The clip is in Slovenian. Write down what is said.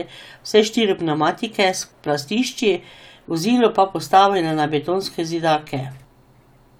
vse štiri pnevmatike s platišči, vozilo pa postavili na betonske zidake.